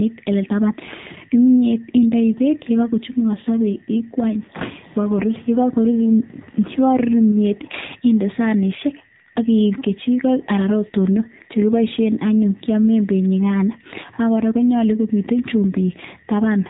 en taban. Kimyet indoi beek, ye kagochumukoso beek ikwany bagorur, ye kagorur kimyet inde sanishek ak iib kechigoik anan ko rotonok che kiboishen anyun kyamen benyikano. Ak kora konyolu komiten chumbik taban